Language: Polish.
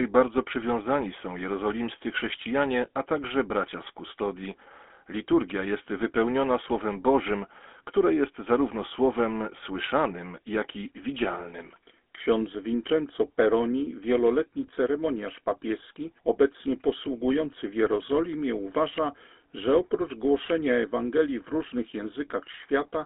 bardzo przywiązani są jerozolimscy chrześcijanie, a także bracia z kustodii. Liturgia jest wypełniona Słowem Bożym, które jest zarówno Słowem słyszanym, jak i widzialnym. Ksiądz Vincenzo Peroni, wieloletni ceremoniarz papieski, obecnie posługujący w Jerozolimie, uważa, że oprócz głoszenia Ewangelii w różnych językach świata,